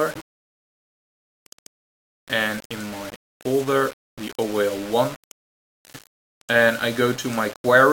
and in my folder, the OWL1, and I go to my query,